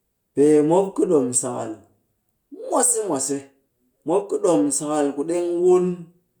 Pee mop kɨ ɗom sakal mwase mwase. Mop kɨ ɗom sakal ku ɗeng wun.